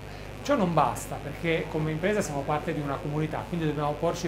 Ciò non basta perché come impresa siamo parte di una comunità, quindi dobbiamo porci